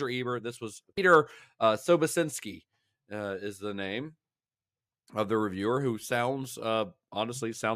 Ebert. This was Peter uh, Sobczynski uh, is the name of the reviewer who sounds, uh, honestly, sounds